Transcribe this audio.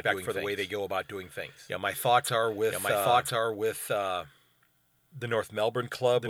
for the way they go about doing things. Yeah, my thoughts are with uh, the